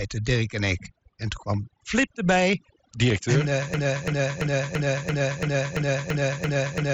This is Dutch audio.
feite, Dirk en ik. En toen kwam Flip erbij. Directeur. En,